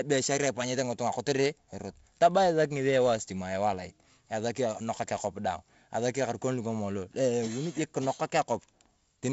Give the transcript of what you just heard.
ng’ibeshere ipanyete ng’itung'a kotere erot. Tamaa asaki ng’esi ayau asitima ama alait asaki enokaak akop